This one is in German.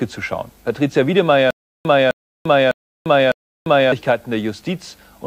zu schauen. Patricia Wiedemeyer Schwierigkeiten der Justiz